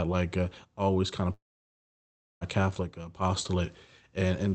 like uh, always kind of Catholic apostolate, and and